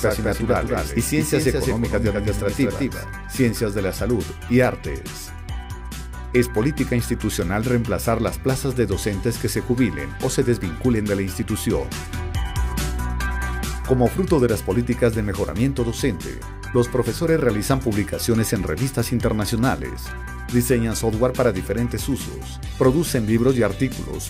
Exactas y Naturales y Ciencias Económicas y Administrativas, Ciencias de la Salud y Artes. Es política institucional reemplazar las plazas de docentes que se jubilen o se desvinculen de la institución. Como fruto de las políticas de mejoramiento docente, los profesores realizan publicaciones en revistas internacionales, diseñan software para diferentes usos, producen libros y artículos,